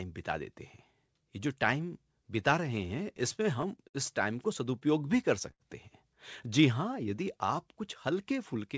time बिता देते हैं ये जो टाइम बिता रहे हैं इसमें हम इस टाइम को सदुपयोग भी कर सकते हैं जी हाँ यदि आप कुछ हल्के फुलके